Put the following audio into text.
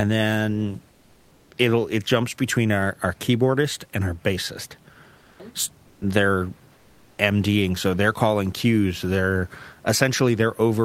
and then it'll it jumps between our, our keyboardist and our bassist. Mm-hmm. They're MDing, so they're calling cues. They're essentially they're